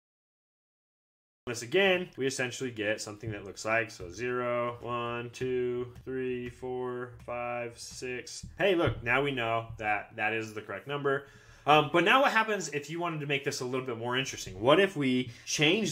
correct this again, we essentially get something that looks like so 0, 1, 2, 3, 4, 5, 6. Hey, look, now we know that that is the correct number. Um, but now, what happens if you wanted to make this a little bit more interesting? What if we change